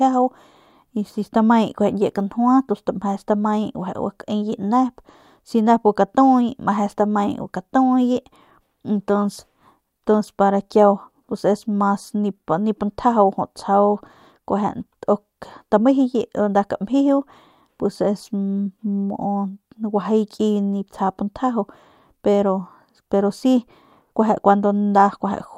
ljiaju si stamayi ñkie kanjua pus meje stamaye gua kaeye nep si guakatuye meje stamaye katuye ntuns para kiau mas nip njajau jut tsjau kueje bu uk tamejuye pus nda kamjiju es muu guajay kiy nip tsjap njajau pero si si nfa kuejep